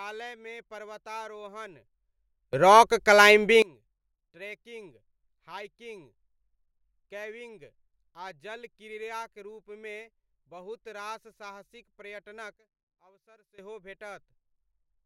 मेघालयमे पर्वतारोहण, rock climbing, trekking, hiking, caving, आ जल क्रीड़ाक रूपमे बहुत रास साहसिक पर्यटनक अवसर सेहो भेटत।